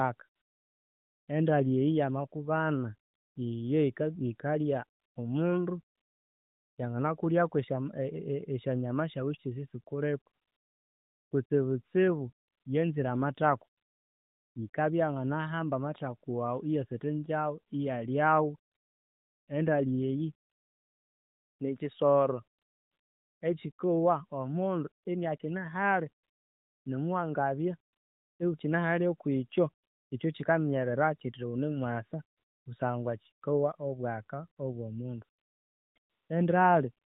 kubaka. Endali eyi ymakubana, iyo yaklya omundu. Yangana kulya kwe syanyama syaghu esyosi esikuliko. Yikabya iyanganahamba amathaku waghu iylyagho. Endali eyi nikisoro ekyikowa omundu aniakine hali, nomuwangabya iwukine hali okwikyo, ikyo kikaminyerea kithi une mwasa kusangwa kikowa obwaka obwo'mundu. Endali